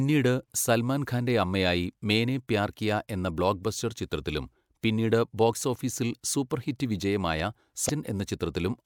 പിന്നീട് സൽമാൻ ഖാൻ്റെ അമ്മയായി 'മേനേ പ്യാർ കിയാ' എന്ന ബ്ലോക്ക്ബസ്റ്റർ ചിത്രത്തിലും പിന്നീട് ബോക്സ് ഓഫീസിൽ സൂപ്പർഹിറ്റ് വിജയമായ 'സാജൻ' എന്ന ചിത്രത്തിലും